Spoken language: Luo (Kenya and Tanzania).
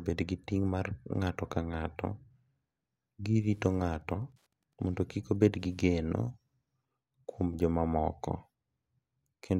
obed gi ting’ mar ng’ato ka ng’ato, girito ng’ato mondo kik obed gi geno kuom jomamoko, kendo